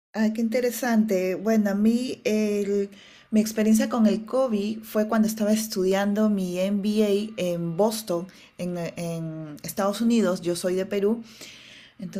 Ah qué interesante. Bueno, a mí el- mi experiencia con el COVID fue cuando estaba estudiando mi MBA en Boston, en, en Estados Unidos. Yo soy de Perú. Entonces,